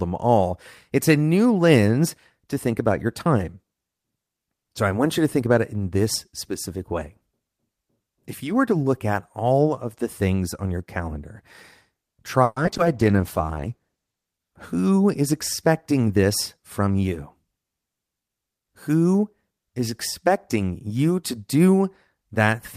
them all. It's a new lens to think about your time. So I want you to think about it in this specific way. If you were to look at all of the things on your calendar, try to identify who is expecting this from you? Who is expecting you to do that